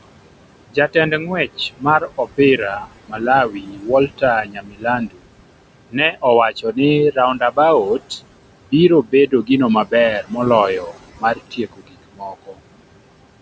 Jatend ng'wech mar opira Malawi, Walter Nyamilandu ne owacho ni "Roundabout biro bedo gino maber moloyo mar tieko gik moko."